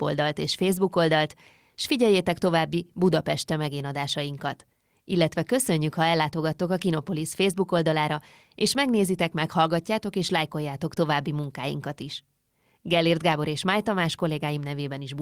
weboldalt és Facebook oldalt, s figyeljétek további Budapest Temegén adásainkat. Illetve köszönjük, ha ellátogattok a Kinopolis Facebook oldalára, és megnézitek, meghallgatjátok és lájkoljátok további munkáinkat is. Gellért Gábor és Máj Tamás kollégáim nevében is